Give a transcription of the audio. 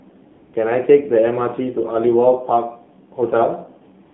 can I take the M R T to Aliwal Park Hotel